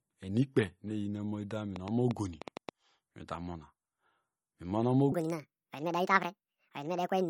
enikpey nu eyin omo ogoni mitamona mimonomogorina oyinume edayite arre oyinume eda kweinumnu